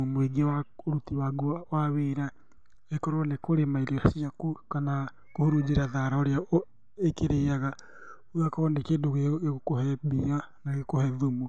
mũingĩ wa ũruti waguo wa wĩra, angĩkorwo nĩkũrĩma irio ciaku kana kũhurunjĩra thara ũrĩa ĩkĩrĩaga, gĩgakorwo nĩ kĩndũ gĩgũkũhe mbia na gĩkũhe thumu.